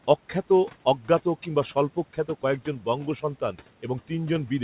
অখ্যাত অজ্ঞাত কিংবা স্বল্পখ্যাত কয়েকজন বঙ্গসন্তান এবং তিনজন